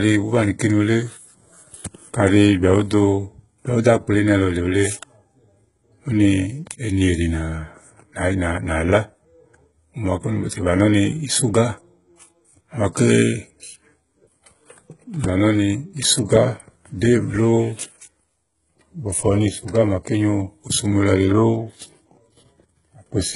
búù bàni kìni ulé, Kàɖi bù ú ɖo àkple inɛ lɔlèe ulé ùni ènìèɖì nà la ùni bùmòti bà nɔ̀ni ísùgà blɛ̀ bɔ̀fòni ìsùgà, Àkpéssé